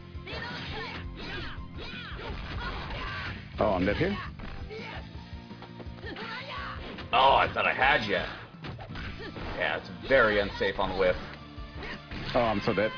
Oh, I'm dead here? Oh, I thought I had you. Yeah, it's very unsafe on whiff. Oh, I'm um, so dead.